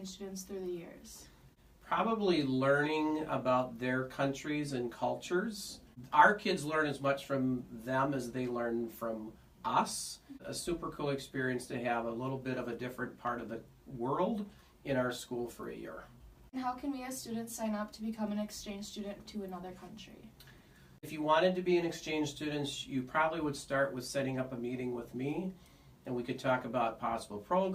students through the years? Probably learning about their countries and cultures. Our kids learn as much from them as they learn from us. A super cool experience to have a little bit of a different part of the world in our school for a year. How can we as students sign up to become an exchange student to another country? If you wanted to be an exchange student, you probably would start with setting up a meeting with me and we could talk about possible